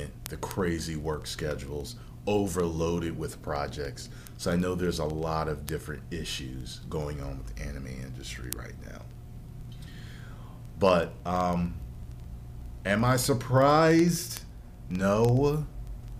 the crazy work schedules, overloaded with projects. So I know there's a lot of different issues going on with the anime industry right now. But um, am I surprised? No.